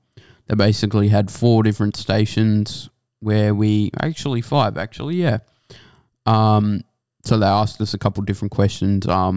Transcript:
they basically had four different stations where we actually five actually yeah. Um, so they asked us a couple different questions. Um,